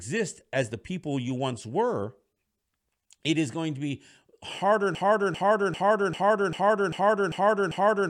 exist as the people you once were, it is going to be harder and